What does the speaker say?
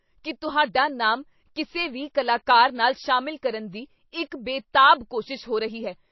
ਕੀ ਤੁਹਾਡਾ ਨਾਮ ਕਿਸੇ ਵੀ ਕਲਾਕਾਰ ਨਾਲ ਸ਼ਾਮਿਲ ਕਰਨ ਦੀ ਇੱਕ ਬੇਤਾਬ ਕੋਸ਼ਿਸ਼ ਹੋ ਰਹੀ ਹੈ